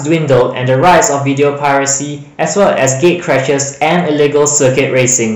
dwindled and the rise of video piracy as well as gatecrashers and illegal circuit racing